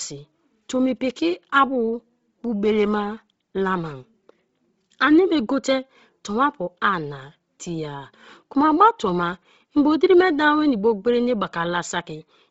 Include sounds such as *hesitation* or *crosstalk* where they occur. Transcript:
eresi tomi piki a bu bu belema la mam. *hesitation* Anime gote tonwa-puaina tiea kma ma tuoma i bo dirime dawo nwenii gberina baka la saki;